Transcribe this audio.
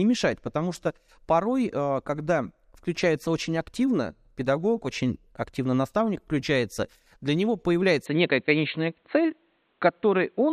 мешать, потому что порой, э, когда включается очень активно, педагог, очень активно наставник включается, для него появляется некая конечная цель, которой он